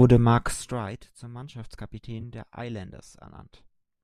wurde Mark Streit zum Mannschaftskapitän der Islanders ernannt.